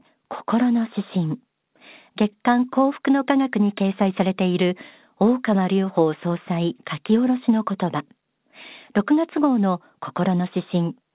心の指針月刊幸福の科学に掲載されている大川隆法総裁書き下ろしの言葉6月号の心の指針